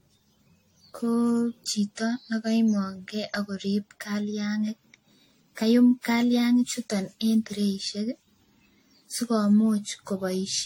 ko chito nekoimong'e ak korib kaliang'ik, kayuum kaliangichuton en treishek sikomuch koboishen